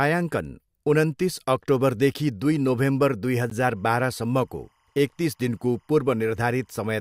छायाङ्कन उनन्तिस अक्टोबरदेखि दुई नोभेम्बर दुई हजार बाह्रसम्मको एकतिस दिनको पूर्वनिर्धारित